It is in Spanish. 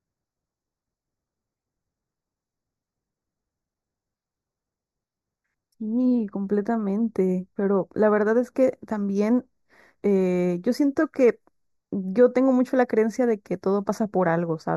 Sí, completamente. Pero la verdad es que también eh, yo siento que yo tengo mucho la creencia de que todo pasa por algo,